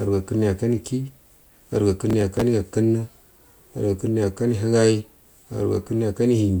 ani gakənnəyu akkaugu kii aru gakənagu akkanyu gakənnə aru gakanuəyu akkangu higai arugakənnəyu akkanyu hinji